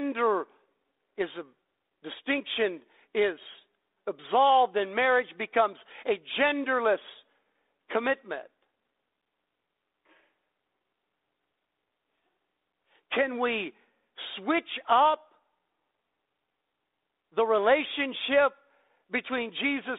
gender is a distinction is absolved and marriage becomes a genderless commitment can we switch up the relationship between Jesus